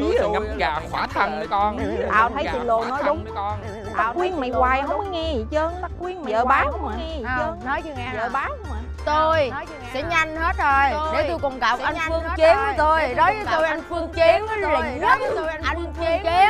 xui xui là mày ngắm là chuối rồi ngắm gà khỏa thân đó con tao thấy tì lô nói đúng á ta khuyên mày hoài không có nghe gì trơn á vợ báo mà không nói cho nghe nè tôi sẽ nhanh hết rồi để tôi còn gặp anh phương chiến của tôi đối với tôi anh phương chiến